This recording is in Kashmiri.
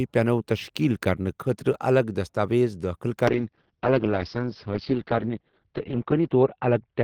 پیٚنَو تشکیٖل کرنہٕ خٲطرٕ اَلگ دستاویز دٲخٕل کرٕنۍ ، اَلگ لایسَنٛس حٲصِل کَرٕنہِ ، تہِ اِمکٲنی طور اَلگ